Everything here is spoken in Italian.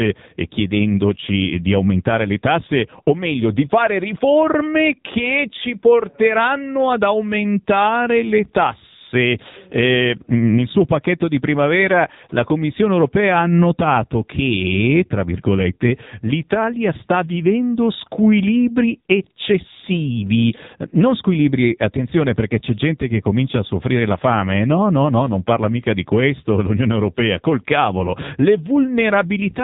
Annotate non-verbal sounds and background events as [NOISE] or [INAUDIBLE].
eh, chiedendoci di aumentare le tasse o meglio di fare riforme che ci porteranno ad aumentare le tasse. Eh, nel suo pacchetto di primavera la Commissione europea ha notato che, tra virgolette, l'Italia sta vivendo squilibri eccessivi. Non squilibri, attenzione perché c'è gente che comincia a soffrire la fame. No, no, no, non parla mica di questo questo [LAUGHS] l'Unione Europea, col cavolo. Le vulnerabilità